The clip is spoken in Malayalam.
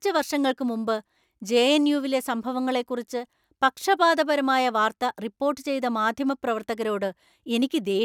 വർഷങ്ങൾക്ക് മുമ്പ് ജെ.എൻ.യു.വിലെ സംഭവങ്ങളെക്കുറിച്ച് പക്ഷപാതപരമായ വാർത്ത റിപ്പോർട്ട് ചെയ്ത മാധ്യമപ്രവർത്തകരോട് എനിക്ക്